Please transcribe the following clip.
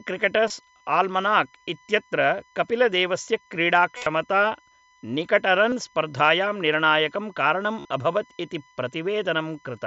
cricketers Almanack इत्यत्र कपिलदेवस्य क्रीडाक्षमता निकटरन् स्पर्धायां निर्णायकं कारणम् अभवत् इति प्रतिवेदनं कृतम्